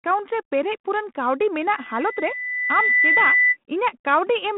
account ᱨᱮ ᱯᱮᱨᱮᱡ ᱯᱩᱨᱩᱱ ᱠᱟᱹᱣᱰᱤ ᱢᱮᱱᱟᱜ ᱦᱟᱞᱚᱛ ᱨᱮ ᱟᱢ ᱪᱮᱰᱟᱜ ᱤᱧᱟᱜ ᱠᱟᱹᱣᱰᱤ ᱮᱢ